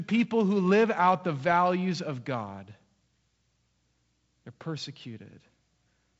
people who live out the values of God. They're persecuted.